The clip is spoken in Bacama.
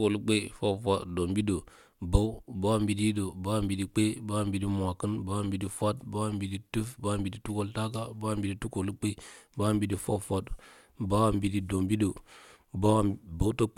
tukolukpe, fwafwat, dombiɗə, bow, bowa mbiɗi, hiɗə, ambiɗikipe, bow a mbiɗi mwakɨn, bow a mbiɗi fwat, bow a mbiɗi tuf, bow a mbiɗi tukut taka, bow a mbiɗi tukolukpe, bow ambidi fwafwat, bow a mbiɗi dom biɗə, bowa, bowtipuskpe,